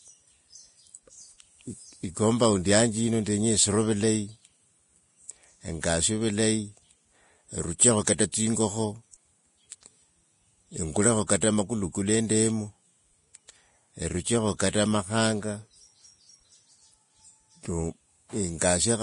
Ikompound yanje ino ninya esire vulayi, ekasie vulayi, eruchekho kata tsingokho engulokho kata makulukulu endemo, eruchokho kata makhanga tuu engasiekho